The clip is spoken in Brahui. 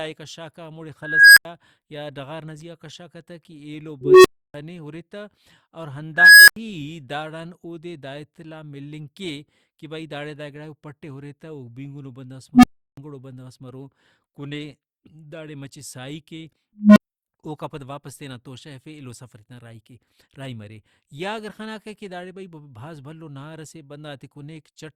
گڑائے کشاکہ ہموڑے خل آ یا ڈغار نا زیہا کشاکہ تہ کہ ایلو خنے ہُرے تہ اور ہنداخہ ہی داڑان اودے دا اطلاع مِلنگ کے کہ بھئی داڑے دا گڑائے او پُٹے ہُرے تہ او بینگنو بندغس لنگڑو بندغس کُنے داڑے مچہ ساہی کے اوکا پد واپس تینا توشہ ئے ہرفے ایلو سفر تے راہی کے راہی مرے ۔یا اگر خناکہ کہ داڑے بھئی بھاز بھلو نہارسے بندغاتے کُنیک چٹ